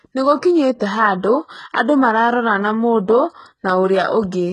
Nĩ gũkinyĩte handũ andũ mararorana mũndũ na ũrĩa ũngĩ